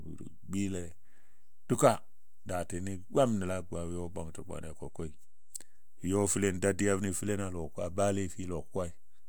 bə gwilole duka daatini gwam nəl a yɔ bwantin bwagi ko koi, bə yɔ fəlen dadiyabni fəlen a lɔ kuwa a balaifi lɔkuwai